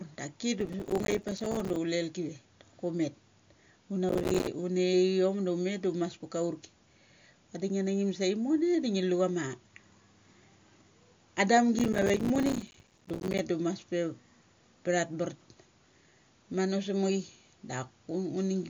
Dak ki da bes ungaip pa so chong du chulel ki ve um met. Una thachi. Uni chiom da um met da umas pa kaurki. Da ngia nangim sai mone dangi lu chama a damagi ma vaik mane du um met da umas pe dat barat. Mano sama chi dak ngu, no